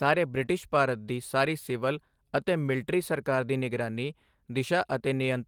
ਸਾਰੇ ਬ੍ਰਿਟਿਸ਼ ਭਾਰਤ ਦੀ ਸਾਰੀ ਸਿਵਲ ਅਤੇ ਮਿਲਟਰੀ ਸਰਕਾਰ ਦੀ ਨਿਗਰਾਨੀ, ਦਿਸ਼ਾ ਅਤੇ ਨਿਯੰਤਰਣ